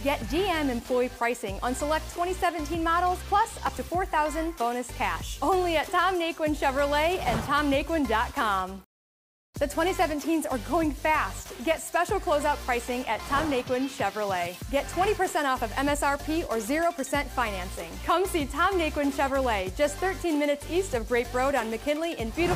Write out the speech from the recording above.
Get GM employee pricing on select 2017 models, plus up to 4000 bonus cash. Only at Tom Naquin Chevrolet and tomnaquin.com. The 2017s are going fast. Get special closeout pricing at Tom Naquin Chevrolet. Get 20% off of MSRP or 0% financing. Come see Tom Naquin Chevrolet, just 13 minutes east of Grape Road on McKinley in beautiful